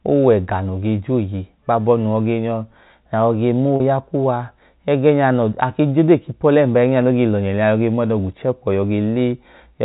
owẹ noo ge jọọ iye gbabọ nun yọge nyọ a na yọ ge mooya kuwa ẹgẹ nya no ake jodee kipọle ẹgẹnya no ge lọnye lẹya ayọ ge mọdo gwuchẹ kwọ yọ ge le yọ